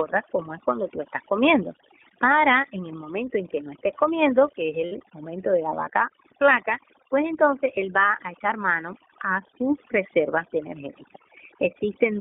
gordas, como es cuando tú estás comiendo, para en el momento en que no estés comiendo, que es el momento de la vaca flaca, pues entonces él va a echar mano a sus reservas de energética. Existen